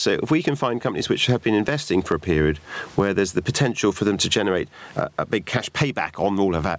So if we can find companies which have been investing for a period where there's the potential for them to generate a, a big cash payback on all of that